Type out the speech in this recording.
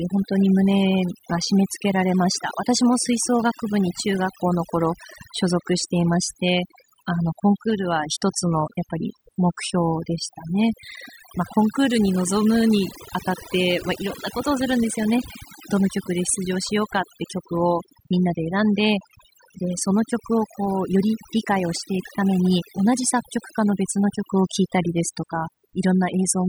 本当に胸が締め付けられました。私も吹奏楽部に中学校の頃所属していまして、あの、コンクールは一つのやっぱり目標でしたね。まあ、コンクールに臨むにあたって、まあ、いろんなことをするんですよね。どの曲で出場しようかって曲をみんなで選んで、で、その曲をこう、より理解をしていくために、同じ作曲家の別の曲を聴いたりですとか、いろんな映像を